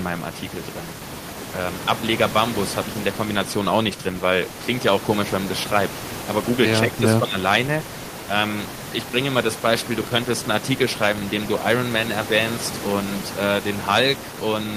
meinem Artikel drin. Ähm, Ableger Bambus habe ich in der Kombination auch nicht drin, weil klingt ja auch komisch, wenn man das schreibt. Aber Google ja, checkt das von alleine ähm, ich bringe mal das Beispiel, du könntest einen Artikel schreiben, in dem du Iron Man erwähnst und äh, den Hulk und